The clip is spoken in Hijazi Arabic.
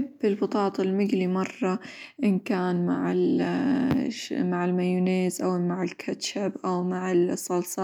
البطاطا المقلي مرة إن كان -مع- مع المايونيز، أو مع الكاتشب، أو مع الصلصات